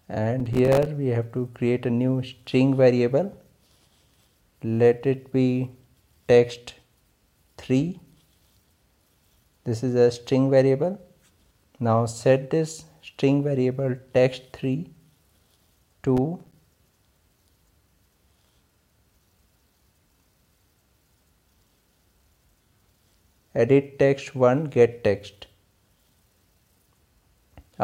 and here we have to create a new string variable let it be text 3 this is a string variable now set this string variable text 3 to edit text 1 get text.